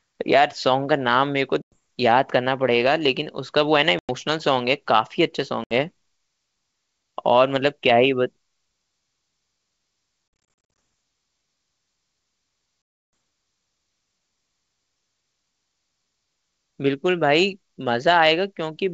यार सॉन्ग का नाम मेरे को याद करना पड़ेगा लेकिन उसका वो है ना इमोशनल सॉन्ग है काफी अच्छा सॉन्ग है और मतलब क्या ही बिल्कुल भाई मजा आएगा क्योंकि